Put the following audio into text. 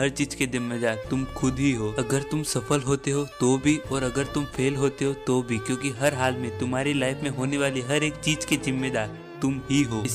हर चीज के जिम्मेदार तुम खुद ही हो अगर तुम सफल होते हो तो भी और अगर तुम फेल होते हो तो भी क्योंकि हर हाल में तुम्हारी लाइफ में होने वाली हर एक चीज के जिम्मेदार तुम ही हो